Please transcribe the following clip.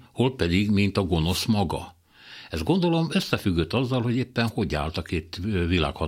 hol pedig, mint a gonosz maga. Ez gondolom összefüggött azzal, hogy éppen hogy állt a két világhatalom